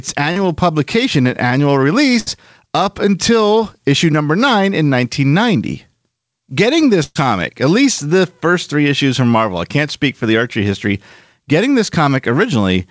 annual publication and annual release up until issue number nine in 1990. Getting this comic, at least the first three issues from Marvel, I can't speak for the Archie history. Getting this comic originally